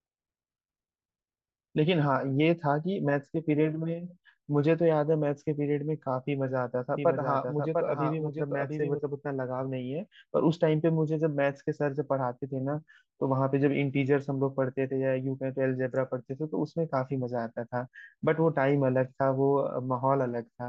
लेकिन हाँ ये था कि मैथ्स के पीरियड में मुझे तो याद है मैथ्स के पीरियड में काफी मजा आता था पर हाँ मुझे तो अभी भी मतलब मैथ्स से मतलब उतना लगाव नहीं है पर उस टाइम पे मुझे जब मैथ्स के सर जब पढ़ाते थे ना तो वहां पे जब इंटीजर्स हम लोग पढ़ते थे या यूं कहें तो अलजेब्रा पढ़ते थे तो उसमें काफी मजा आता था बट वो टाइम अलग था वो अ, माहौल अलग था